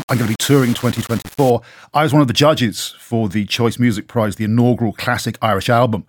I'm going to be touring in 2024. I was one of the judges for the Choice Music Prize, the inaugural classic Irish album.